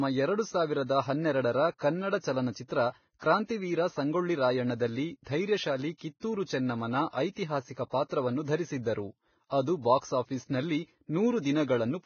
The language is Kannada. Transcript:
ಎರಡು ಸಾವಿರದ ಹನ್ನೆರೆಡರ ಕನ್ನಡ ಚಲನಚಿತ್ರ ಕ್ರಾಂತಿವೀರ ಸಂಗೊಳ್ಳಿ ರಾಯಣ್ಣದಲ್ಲಿ ಧೈರ್ಯಶಾಲಿ ಕಿತ್ತೂರು ಚೆನ್ನಮ್ಮನ ಐತಿಹಾಸಿಕ ಪಾತ್ರವನ್ನು ಧರಿಸಿದ್ದರು, ಅದು ಬಾಕ್ಸ್ ಆಫೀಸ್ನಲ್ಲಿ ನೂರು ದಿನಗಳನ್ನು